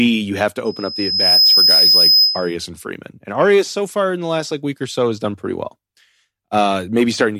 b you have to open up the at bats for guys like Arias and Freeman. And Arias so far in the last like week or so has done pretty well. Uh, maybe starting to